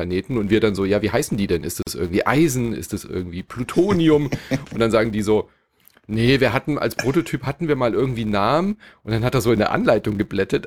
Planeten und wir dann so, ja, wie heißen die denn? Ist das irgendwie Eisen? Ist das irgendwie Plutonium? Und dann sagen die so, nee, wir hatten als Prototyp hatten wir mal irgendwie Namen und dann hat er so in der Anleitung geblättet,